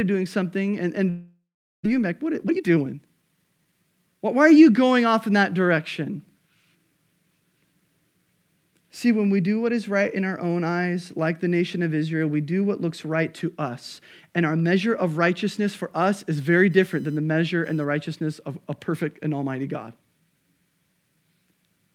up doing something, and, and you and be like, what, what are you doing? Why are you going off in that direction? See, when we do what is right in our own eyes, like the nation of Israel, we do what looks right to us. And our measure of righteousness for us is very different than the measure and the righteousness of a perfect and almighty God.